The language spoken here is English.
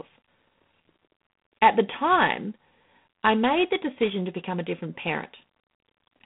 At the time, I made the decision to become a different parent.